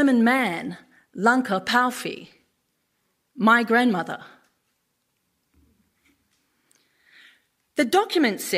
man, Lanka Palfi, my grandmother. The document